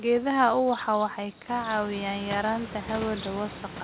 Geedaha ubaxa waxay ka caawiyaan yareynta hawada wasakhda